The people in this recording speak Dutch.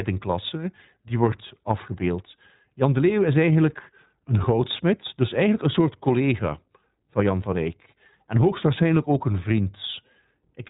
middenklasse, die wordt afgebeeld. Jan de Leeuw is eigenlijk een goudsmit, dus eigenlijk een soort collega van Jan van Eyck. En hoogstwaarschijnlijk ook een vriend. Ik,